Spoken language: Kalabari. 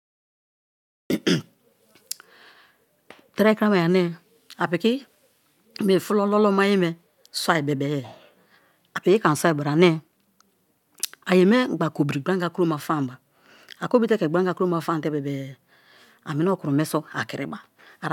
tre kramaye ani apiki mie fulo lolomaye soi bebe-e a piki ke ani soi bra ane aye mengba kobri gbori-anga kuroma famaba, okobri le ke gbori-anga kroma famate-bebe-e a meni okra me so ani kriba a